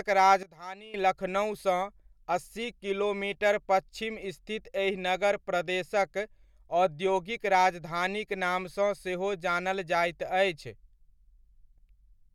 राजधानी लखनउसँ अस्सी किलोमीटर पच्छिम स्थित एहि नगर प्रदेशक औद्योगिक राजधानीक नामसँ सहो जानल जाइत अछि।